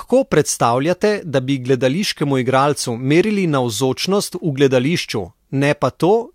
lahko predstavljate, da bi gledališkemu igralcu merili navzočnost v gledališču, ne pa to,